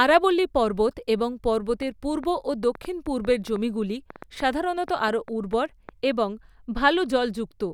আরাবল্লী পর্বত এবং পর্বতের পূর্ব ও দক্ষিণ পূর্বের জমিগুলি সাধারণত আরও উর্বর এবং ভাল জলযুক্ত।